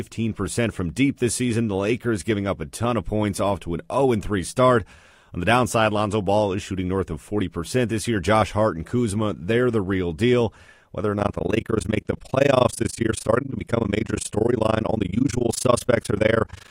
15% from deep this season. The Lakers giving up a ton of points off to an 0 3 start. On the downside, Lonzo Ball is shooting north of 40% this year. Josh Hart and Kuzma, they're the real deal. Whether or not the Lakers make the playoffs this year, starting to become a major storyline. All the usual suspects are there.